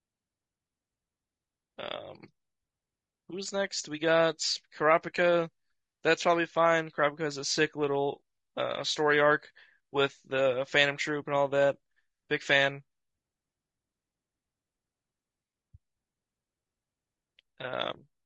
Um, who's next? We got Kurapika. That's probably fine. Kurapika has a sick little uh, story arc with the Phantom Troop and all that. Big fan. Um,